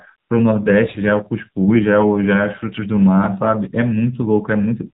para o Nordeste, já é o cuscuz, já é, o, já é os frutos do mar, sabe? É muito louco, é muito.